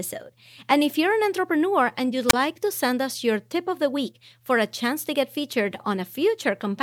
episode. And if you're an entrepreneur and you'd like to send us your tip of the week for a chance to get featured on a future companion